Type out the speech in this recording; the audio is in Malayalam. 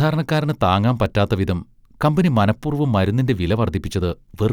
സാധാരണക്കാരന് താങ്ങാൻ പറ്റാത്ത വിധം കമ്പനി മനപ്പൂർവ്വം മരുന്നിന്റെ വില വർദ്ധിപ്പിച്ചത്